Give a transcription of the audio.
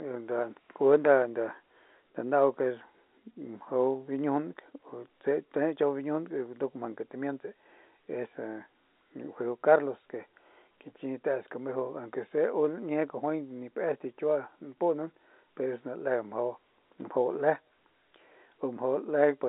nkuji nda nda nau ke es mjau biñujunk te es kiau biñujunk ndu mjang ke tamiantse es ua juiu carlos que que chi teesku meju aunke se u lañe kajuay pe es de kiua npunan pero es nda le mjau mjau le u mjau le